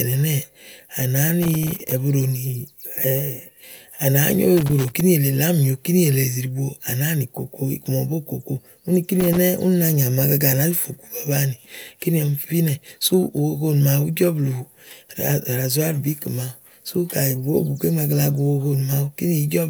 nɛnɛ́ɛ à nàáá ni ɛ̀buɖò nì à nàáá nyó ɛ̀buɖò kínì èle, làámù nyo kínì èleè, à náa nì koko iku màa ɔwɔ bóò koko. úni kíni ɛnɛ́ úni na nyàmà agaga à nàá zifò gu ki babanì kíni ɔmi fínɛ̀ sú uhoho ní màaɖu ùú jɔ blù ràzúár bìík màaɖu sú kaɖi bì bóò gu kéem gagla gu uhohonì màaɖu kínì ìí jɔ